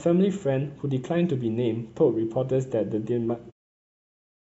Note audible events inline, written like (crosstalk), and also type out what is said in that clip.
family friend who declined to be named told reporters that the (unintelligible) domestic helper